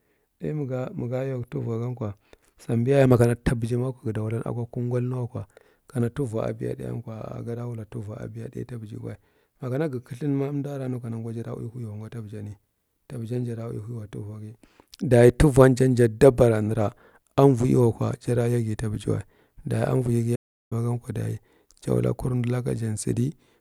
ɗai maga, maga yau ta vwagankwa sambiyaye makana ta biji makwa gadan wulken akoo kungalniwakwa, kana tuvwa abiya ɗaiyan kwa, a a gada wula tuuwa ɗainyi ta bijigiwa. Makana ga kathanma, amda aran nu kunangwa jada ui huiwa ngwa ta bisani. Tabisan jada ui huiwa, tabijan jada ui huiwa tuvwani mth tuvwan, dayi tuvwan, jan ja dubbara nara anvuiwalewa jada yagita bijiwa. Dayi anvuigi gabagankwa dayi, jawula ku amdalakajan badi,